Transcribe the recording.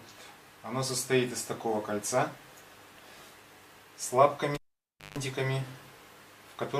оно состоит из такого кольца с лапками, винтиками, в